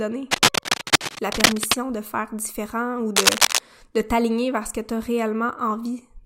donner la permission de faire différent ou de, de t'aligner vers ce que tu as réellement envie